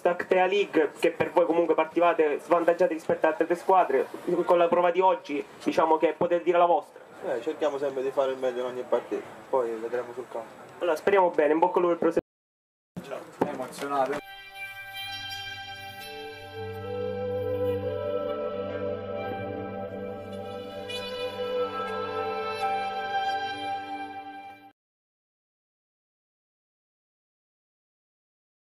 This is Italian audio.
Actea League, che per voi comunque partivate svantaggiate rispetto ad altre squadre, con la prova di oggi diciamo che potete dire la vostra. Eh, cerchiamo sempre di fare il meglio in ogni partita, poi vedremo sul campo. Allora, speriamo bene, in bocca al lupo per proseguire Ciao. Emozionato.